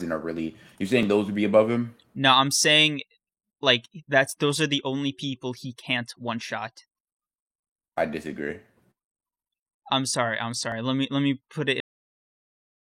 are really. You're saying those would be above him? No, I'm saying like that's those are the only people he can't one shot. I disagree. I'm sorry. I'm sorry. Let me let me put it in